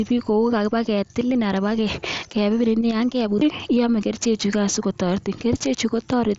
bik koukabaketil anan Yoon kebut iame kerichek chugan sigotaretin . Kerichek chu kotareti